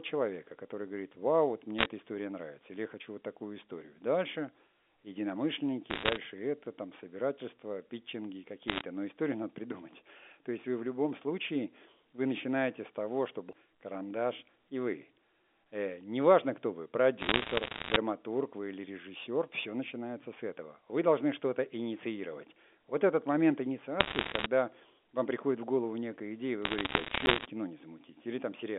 человека, который говорит, вау, вот мне эта история нравится, или я хочу вот такую историю. Дальше единомышленники, дальше это, там, собирательство, питчинги какие-то, но историю надо придумать. То есть вы в любом случае вы начинаете с того, что карандаш и вы. Э, неважно, кто вы, продюсер, драматург вы или режиссер, все начинается с этого. Вы должны что-то инициировать. Вот этот момент инициации, когда вам приходит в голову некая идея, вы говорите, а чё бы кино не замутить? Или там сериал,